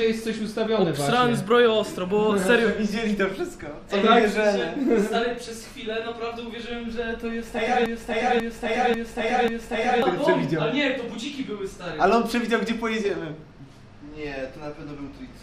że jest coś ustawione Obsrałem zbroję ostro, bo no. serio... Widzieli to wszystko, co ej, tak, że... Stary, przez chwilę naprawdę uwierzyłem, że to jest taki, Ej, który on, przewidział. Ale nie, to budziki były, stary. Ale on przewidział, gdzie pojedziemy. Nie, to na pewno był Tricis.